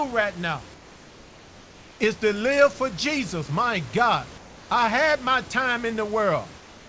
right now is to live for Jesus. My God, I had my time in the world